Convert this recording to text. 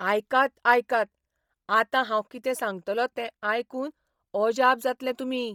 आयकात आयकात, आतां हांव कितें सांगतलों ते आयकून अजाप जातले तुमी.